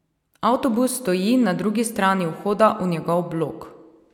Avtobus stoji na drugi strani vhoda v njegov blok.